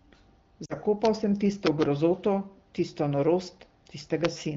Zakopal sem tisto grozoto, tisto norost, tistega sina.